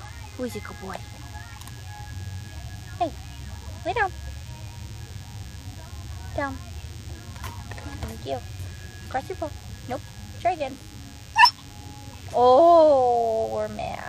Who's a good boy? Lay down. Down. Thank you. Cross your paw. Nope. Try again. Oh, we're mad